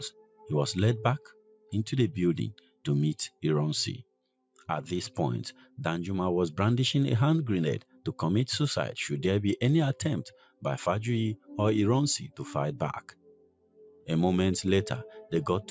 he was led back into the building to meet Ironsi. At this point, Danjuma was brandishing a hand grenade to commit suicide should there be any attempt by Fajuyi or Ironsi to fight back. A moment later, they got to